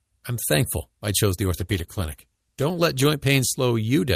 I'm thankful I chose the Orthopedic Clinic. Don't let joint pain slow you